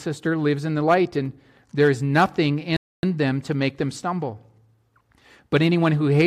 sister lives in the light, and there is nothing in them to make them stumble. But anyone who hates